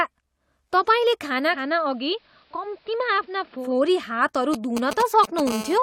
तपाईँले खाना खानअघि कम्तीमा आफ्ना फोहोरी हातहरू धुन त सक्नुहुन्थ्यो।